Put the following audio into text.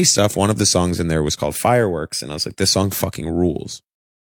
stuff, one of the songs in there was called Fireworks. And I was like, this song fucking rules.